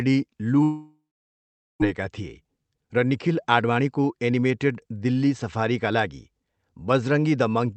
लुटमा परेका थिए र निखिल आडवाणीको एनिमेटेड दिल्ली सफारीका लागि बजरङ्गी द